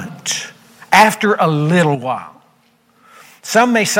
after a little while. Some may